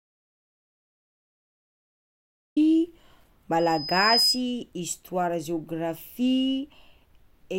malagasy, histoire geografia,